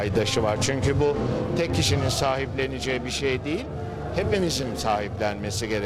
paydaşı var. Çünkü bu tek kişinin sahipleneceği bir şey değil hepimizin sahiplenmesi